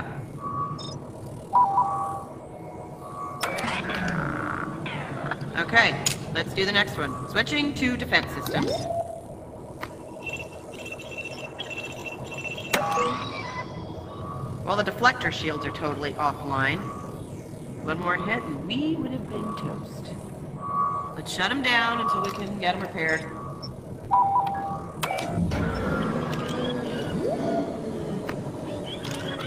Okay, let's do the next one. Switching to defense systems. Well, the deflector shields are totally offline. One more hit and we would have been toast. Let's shut them down until we can get them repaired.